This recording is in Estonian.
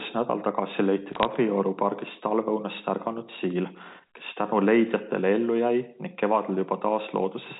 nädal tagasi leiti Kadrioru pargist talveunest ärganud siil, kes tänu leidjatele ellu jäi ning kevadel juba taas loodusesse